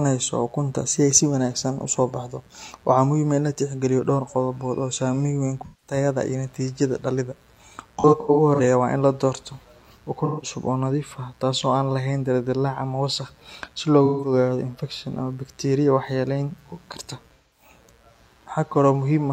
dooranayso ukunta si ay si wanaagsan u soo baxdo, waxaa muhiim ah in la tixgeliyo dhowr qodob oo saameyn weyn ku tayada iyo natiijada dhalidda. Qodobka ugu horeeya waa in la doorto ukun cusub oo nadiif ah, taasoo aan lahayn dildilaac ama wasakh, si looga fogaado infakshan ama bakteeriya waxyeeleyn karta. Waxaa kale oo muhiim